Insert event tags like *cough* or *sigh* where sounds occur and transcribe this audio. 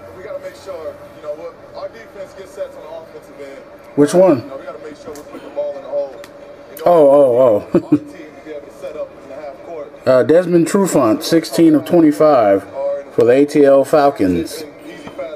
we got to make sure, you know, what our defense gets set on the offensive end. Which one? You know, we got to make sure we put the ball in the hole. You know, oh, oh, oh. *laughs* uh, Desmond Trufant, 16 of 25 for the ATL Falcons